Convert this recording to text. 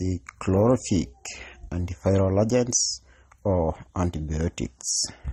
acyclovir, antiviral agents,o antibiotics.